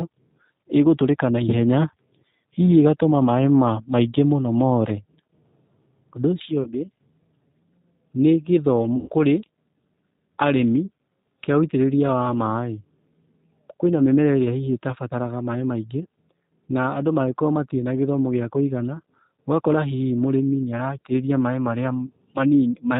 igũtũrĩka na ihenya, hihi ĩgatuma maaĩ maingĩ mũno mo re. Ũndũ ũcio ũngĩ, nĩ gĩthomo kũrĩ arĩmĩ kĩa wĩitĩrĩria wa maaĩ, kwĩna mĩmera ĩrĩa hihi itabataraga maaĩ maingĩ na andũ mangĩkorwo matirĩ na gĩthomo gĩa kũigana ũgakora hihi mũrĩmi nĩaraitĩrĩrĩa maaĩ marĩa mani maaĩ